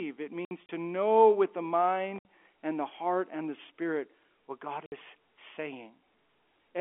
it means to know with the mind and the heart and the spirit what God is saying.